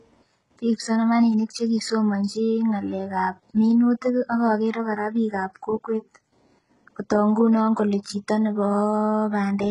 kipsomaninik chekisomonji ng'alek ab minutik ak okere kora biik ab kokwet kotok ngunon kole chito nebo bandechu.